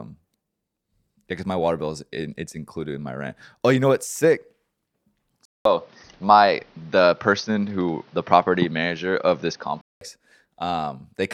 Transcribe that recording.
because my water bill is in, it's included in my rent. Oh, you know what's sick? So my the person who the property manager of this complex um, they